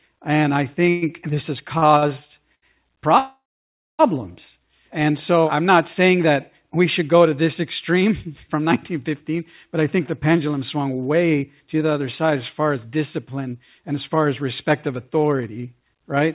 And I think this has caused problems. And so I'm not saying that we should go to this extreme from 1915, but I think the pendulum swung way to the other side as far as discipline and as far as respect of authority, right?